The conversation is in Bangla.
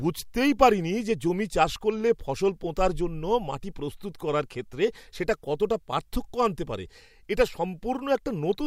বুঝতেই পারিনি যে জমি চাষ করলে ফসল পোঁতার জন্য মাটি প্রস্তুত করার ক্ষেত্রে সেটা কতটা পার্থক্য আনতে পারে; এটা সম্পূর্ণ একটা নতুন